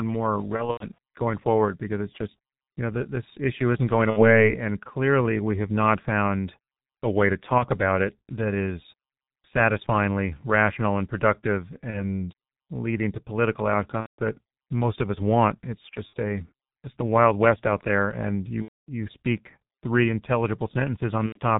and more relevant going forward because it's just you know, th- this issue isn't going away, and clearly we have not found a way to talk about it that is satisfyingly rational and productive and leading to political outcomes that most of us want. It's just a it's the wild west out there, and you you speak three intelligible sentences on